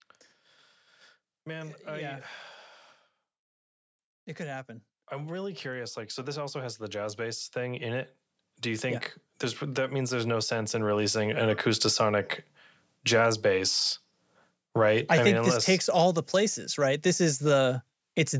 man, yeah. I, it could happen. I'm really curious. Like, so this also has the jazz bass thing in it. Do you think yeah. there's that means there's no sense in releasing an acoustasonic jazz bass, right? I, I think mean, this takes all the places, right? This is the it's